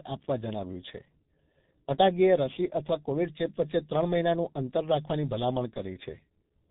જ આપવા જણાવ્યું છે અટાગીએ રસી અથવા કોવિડ ચેપ વચ્ચે ત્રણ મહિનાનું અંતર રાખવાની ભલામણ કરી છે